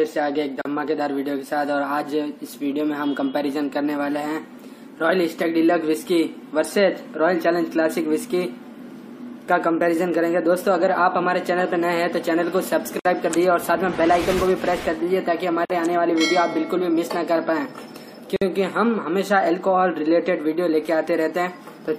फिर से आगे एक धमाकेदार वीडियो के साथ और आज इस वीडियो में हम कंपैरिजन करने वाले हैं Royal Stag deluxe whisky versus Royal Challenge classic whisky का कंपैरिजन करेंगे दोस्तों अगर आप हमारे चैनल पर नए हैं तो चैनल को सब्सक्राइब कर दीजिए और साथ में बेलाइकन को भी प्रेस कर दीजिए ताकि हमारे आने वाली वीडियो आप बिल्कुल भी मिस ना कर पाएँ क्योंकि हम हमेशा एल्कोहल रिलेटेड वीडियो लेके आते रहते हैं तो